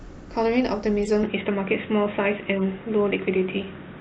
countering optimism is the market's small size and low liquidity